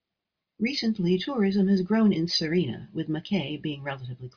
Recently tourism has grown in Sarina with Mackay being relatively